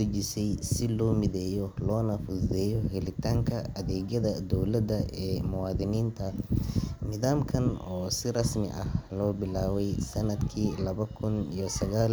dejisay si loo mideeyo loona fududeeyo helitaanka adeegyada dowladda ee muwaadiniinta. Nidaamkan oo si rasmi ah loo bilaabay sanadkii laba kun iyo sagaal